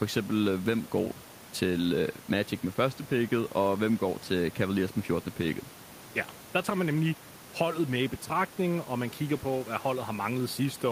eksempel, øh, hvem går til øh, Magic med første picket, og hvem går til Cavaliers med 14. picket. Ja, der tager man nemlig holdet med i betragtning, og man kigger på, hvad holdet har manglet sidste